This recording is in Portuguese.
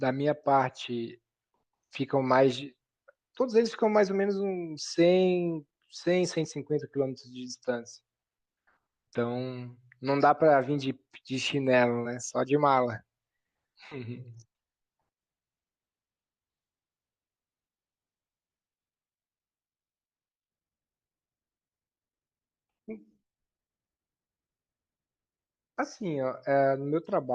da minha parte, ficam mais de. Todos eles ficam mais ou menos uns 100, e cinquenta quilômetros de distância. Então, não dá pra vir de, de chinelo, né? Só de mala. Assim, ó, é, no meu trabalho